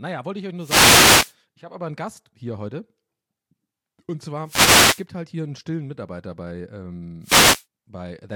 Naja, wollte ich euch nur sagen, ich habe aber einen Gast hier heute, und zwar, also es gibt halt hier einen stillen Mitarbeiter bei, ähm, bei That's